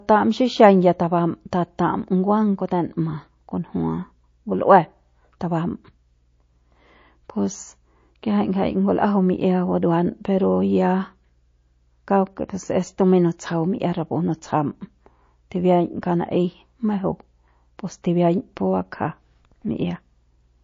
katam xixaiñ ya tabam tatam nguang kutenma kunjua ngul'ue tabam pus kiajai jai ngul'ajau mi'ia buruan pero ya kauk es tumeiñ nutsjau mi'ia rapu nutsjam tibiaiñ kauk naei mejeu pus tibiaiñ pu bakja mi'ia